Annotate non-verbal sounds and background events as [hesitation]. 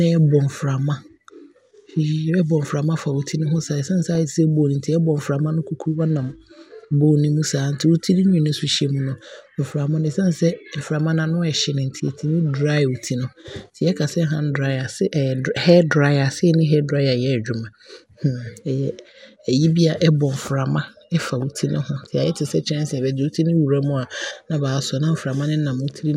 na ɛɛbɔ mframa [noise] ɛbɔ mframa fa wo ti no ho saa, ɛsane sɛ aayɛ sɛ bowl no nti ɛbɔ mframa no kukuruwaa nam bowl no mu saa nti wo tirinwii no nso hyɛ mu no, mframa no no ɛsiane sɛ mframa no ano yɛ hye no nti, ɛtumi dey wo yi no. Nti yɛkasɛ hand drier a, ɛyɛ sɛ hair drier a, sei ne hair drier yɛ adwuma [hesitation] ɛyɛ ayi bi a ɛbɔ mframa ɛfa wo ti no ho, ayɛ te sɛ kyɛnsee nti bɛde wo ti no wura mu a na baasɔ na mframa no nam wo tiri